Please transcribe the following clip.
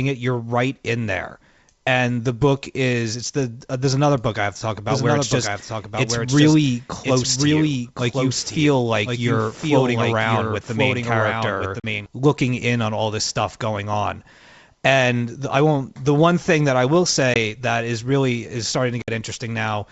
it, you're right in there. And the book is it's the uh, there's another book I have to talk about where it's just it's really close to you. Like you feel like you're floating around with the main character, looking in on all this stuff going on. And I won't. The one thing that I will say that is really is starting to get interesting now